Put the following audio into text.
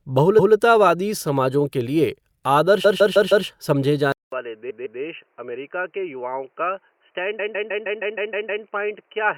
बहुलतावादी समाजों के लिए, आदर्श समझे जाने वाले देश, अमेरिका के युवाओं का, स्टैंडपाइंट क्या